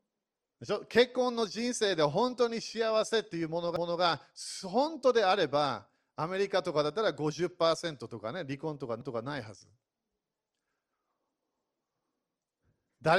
結婚の人生で本当に幸せっていうものが本当であれば、アメリカとかだったら50%とかね、離婚とかないはず。誰